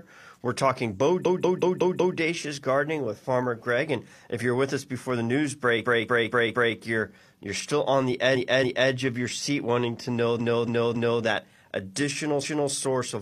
We're talking bodacious gardening with Farmer Greg, and if you're with us before the news break, you're you're still on the edge of your seat, wanting to know that additional source of